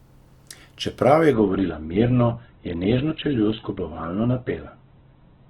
Čeprav je govorila mirno, je nežno čeljust kljubovalno napela.